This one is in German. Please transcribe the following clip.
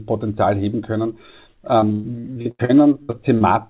Potenzial heben können. Ähm, wir können das thematisch,